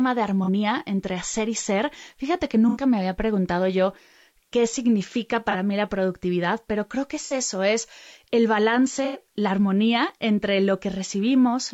tema de armonía entre hacer y ser. Fíjate que nunca me había preguntado yo qué significa para mí la productividad, pero creo que es eso, es el balance, la armonía entre lo que recibimos,